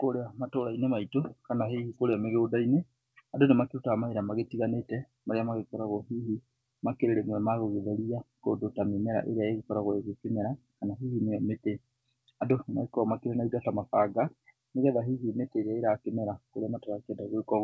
Kũrĩa matũrainĩ maitũ, kana hihi kũrĩa mĩgũnda-inĩ, andũ nĩ makĩrutaga mawĩra magĩtiganĩte marĩa magĩkoragwo hihi makĩrĩ rĩmwe ma gũgĩtheria kũndũ ta mĩmera ĩrĩa ĩgĩkoragwo ĩgĩkĩmera, kana hihi mĩtĩ. Andũ nĩmagĩkoragwo makĩrĩ na indo ta mabanga, nĩgetha hihi mĩtĩ ĩrĩa ĩrakĩmera kũrĩa matarakĩenda gũgĩkorwo